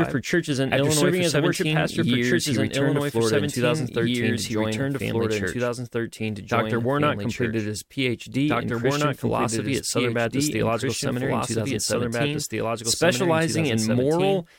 After serving as a worship pastor for churches in Illinois for 17 years, he returned to Florida in 2013 to join Family Church. Dr. Warnock completed his PhD in Christian philosophy at Southern Baptist Theological Seminary in 2017,